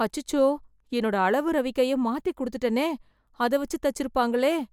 அச்சச்சோ என்னோட அளவு ரவிக்கைய மாத்தி குடுத்துட்டனே, அத வைச்சு தச்சிருப்பாங்களே